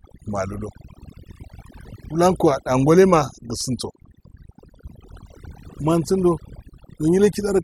maludo ulanko adawole ma usinso masindo ndoyele kidaroqa